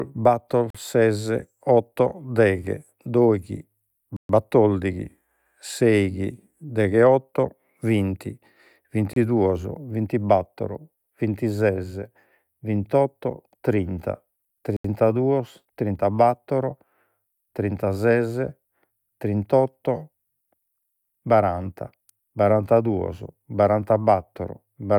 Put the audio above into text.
battor ses otto deghe doighi battordighi seighi degheotto vinti vintiduos vintibattor vintises vintotto trinta trintaduos trintabattor trintases trintotto baranta barantaduos barantabattor